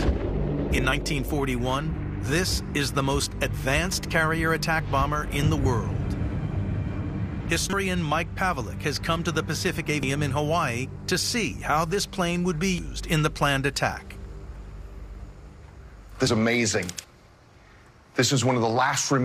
In 1941, this is the most advanced carrier attack bomber in the world. Historian Mike Pavlik has come to the Pacific Aviation Museum in Hawaii to see how this plane would be used in the planned attack. This is amazing. This is one of the last